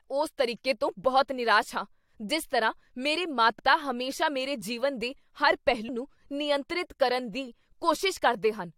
ਉਸ ਤਰੀਕੇ ਤੋਂ ਬਹੁਤ ਨਿਰਾਸ਼ ਹਾਂ ਜਿਸ ਤਰ੍ਹਾਂ ਮੇਰੇ ਮਾਤਾ ਪਿਤਾ ਹਮੇਸ਼ਾ ਮੇਰੇ ਜੀਵਨ ਦੇ ਹਰ ਪਹਿਲੂ ਨੂੰ ਨਿਯੰਤਰਿਤ ਕਰਨ ਦੀ ਕੋਸ਼ਿਸ਼ ਕਰਦੇ ਹਨ